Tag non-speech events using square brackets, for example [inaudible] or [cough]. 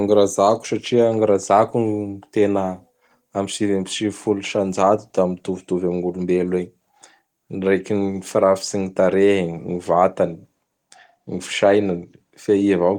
Gny Rajako satria ny Rajako gny [noise] tena amin'ny sivy amby sivifolo isan-jato da mitovitovy amin'ny olombelo egny. Ndreky gny firafitsy gn tarehiny, gn vatany, gn fisainany fe i avao